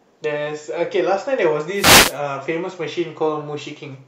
there's a okay last time there was this err famous machine called MushiKing